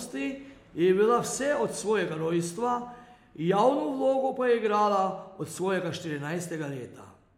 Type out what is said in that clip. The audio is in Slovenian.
javnosti je bila vse od svojega rojstva, javno vlogo pa je igrala od svojega štirinajstega leta.